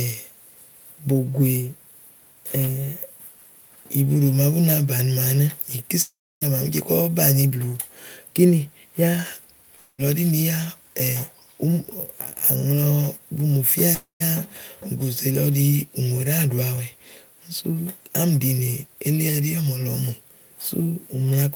bògòè ɛ̀budò màa bú na bàni màawu ɛnɛ́, ikísì na bàni, ùú je kɔ̀ banìi blù kínì yá nìlɔ ɖí ni yá à ŋlɔ bu mùfía yá ògòzè lɔ ɖìí ùŋò ɖàá ɖòaɔwɛ. úni sú ámìɖinè elí ɛɖí ɔ̀mɔ̀lɔ̀ mù, sú ù mla ni